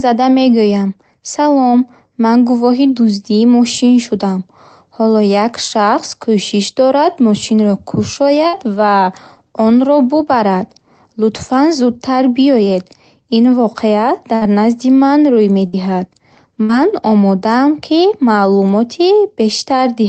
зада мегӯям: “Салом, ман гувоҳи дуздии мошин шудам.” Ҳоло як шахс кӯшиш дорад мошинро кушояд ва онро бубарад. Лутфан зудтар биёед, ин воқеа дар назди ман рӯй медиҳад. Ман омодаам, ки маълумоти бештар